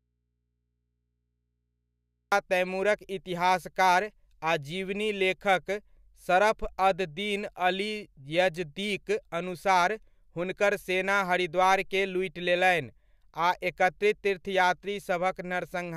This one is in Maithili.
तैमूरक इतिहासकार आ जीवनी लेखक शरफ अद दीन अली यजदीक अनुसार, हुनकर सेना हरिद्वारके लूटि लेलनि आ एकत्रित तीर्थयात्रीसभक नरसंहार